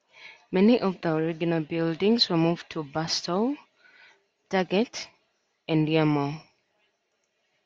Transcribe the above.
Many of the original buildings were moved to Barstow, Daggett and Yermo.